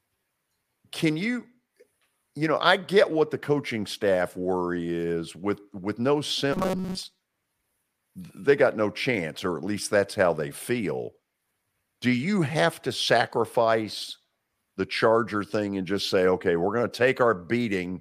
can you you know, I get what the coaching staff worry is with with no Simmons, they got no chance, or at least that's how they feel. Do you have to sacrifice the Charger thing and just say, okay, we're going to take our beating,